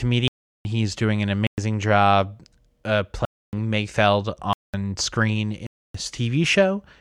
comedian, he's doing an amazing job uh, playing Mayfeld on screen in this TV show.